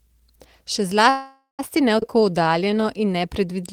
Še zlasti ne v tako oddaljeno in nepredvidljivo.